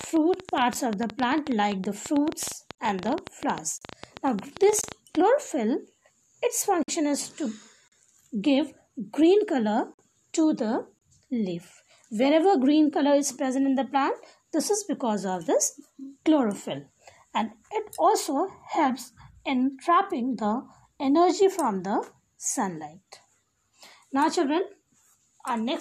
fruit parts of the plant like the fruits and the flowers. Now this chlorophyll, its function is to give green color to the leaf. Wherever green color is present in the plant, this is because of this chlorophyll. And it also helps entrapping the energy from the sunlight. Now children, our next